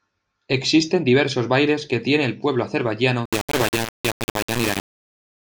Existen diversos bailes que tiene el pueblo azerbaiyano de Azerbaiyán y Azerbaiyán iraní.